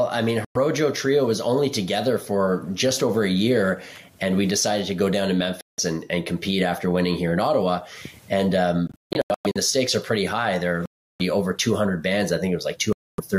I mean, Hirojo Trio was only together for just over a year, and we decided to go down to Memphis and, and compete after winning here in Ottawa. And, um, you know, I mean, the stakes are pretty high. There are over 200 bands. I think it was like 230